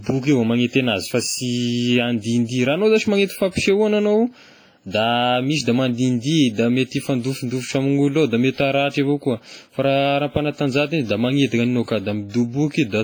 avao magnety anazy fa sy handindihy, raha agnao zashy magnety fampisehoagna agnao da misy da mandindihy, da mety hifandofondofotra amin'olo ao, da mety haratry avao koa, fa raha ara-panatanjahantena izy da magnety ny agnao ka, da midoboka eo, da